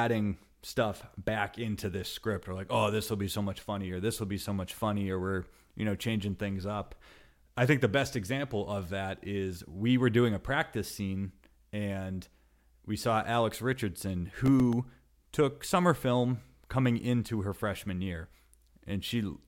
adding stuff back into this script or like oh this will be so much funnier this will be so much funnier we're you know changing things up i think the best example of that is we were doing a practice scene and we saw alex richardson who took summer film coming into her freshman year and she